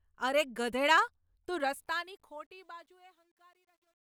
અરે, ગધેડા. તું રસ્તાની ખોટી બાજુએ હંકારી રહ્યો